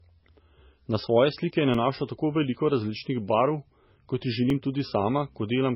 Na svoje slike je nanašal tako veliko različnih barv, kot jih želim tudi sama, ko delam